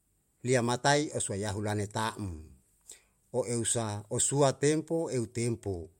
lia matai osua yahu lane ta'm o eu sa osua tempo eu tempo